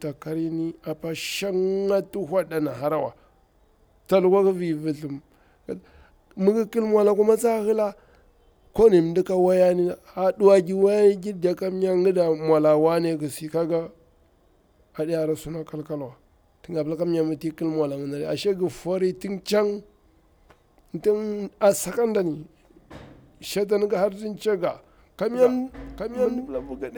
karir ni apa ti shanga ti wada na hara wa, tsa lukwa ka vir vithim mi gi kil mwala kuma tsa hila, ko wani mdi ka wayani ah ɗiwagir waya giri diya kamnya ngida mwala wanne ki si kaga aɗi hara suna kalkalwa, tin ga pila kamnya mi ti kil mwala ngini ri, a shai gi fori tin cang ting asakadani shatan ki hartin canga kamya midi pila abir gaɗe